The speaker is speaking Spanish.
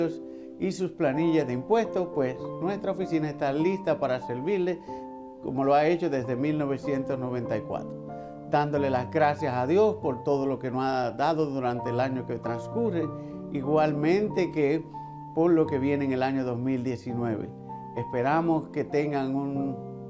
y sus planillas de impuestos, pues nuestra oficina está lista para servirle como lo ha hecho desde 1994, dándole las gracias a Dios por todo lo que nos ha dado durante el año que transcurre, igualmente que por lo que viene en el año 2019. Esperamos que tengan un